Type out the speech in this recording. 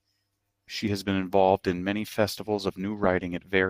She has been involved in many festivals of new writing at various